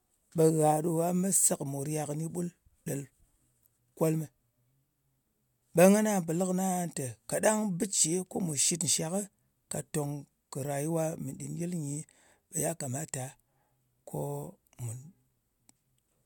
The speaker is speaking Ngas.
ɓe gha ɗo gha me se kɨ oriya kɨni ɓul ɗel kolmɨ. Ɓe ngana po lɨ kɨnɨ aha te, kaɗang bɨ ce ko mu shit nshakɨ, ka tong kɨ rayuwa mɨ nɗin yɨl nyi, ɓe ya kamata, ko mù